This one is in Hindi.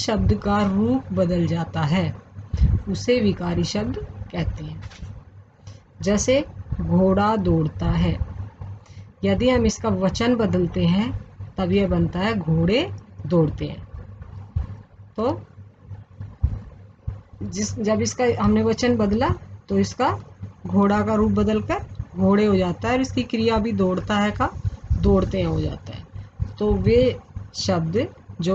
शब्द का रूप बदल जाता है उसे विकारी शब्द कहते हैं जैसे घोड़ा दौड़ता है यदि हम इसका वचन बदलते हैं तब यह बनता है घोड़े दौड़ते हैं तो जिस जब इसका हमने वचन बदला तो इसका घोड़ा का रूप बदलकर घोड़े हो जाता है और इसकी क्रिया भी दौड़ता है का दौड़ते हैं हो जाता है तो वे शब्द जो